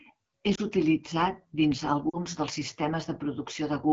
És utilitzat dins alguns dels sistemes de producció de